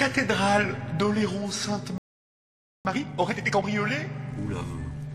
cathédrale d'Oléron Sainte-Marie aurait été cambriolé